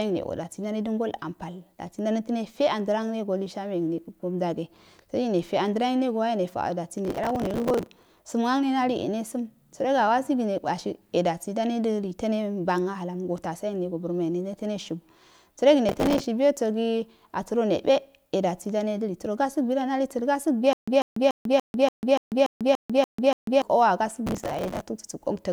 ndagalampal dasi ndane to nefa and rangne go lenshamengneyo gomdage sərogi nefe dasi netchale go neluhodu sumən angne nali e nesulm sərogi sumənganne a wasi ne kashi e dasi ndane dili neto ne uban həlan so tabayengne so burmaye ngne neto neshubu sərogi nelo neshibuyosigi asərone bee dasi e ndane dili səro gabuguui da nali gabugui yahe bego wa gasigum soyahe ngagtogəo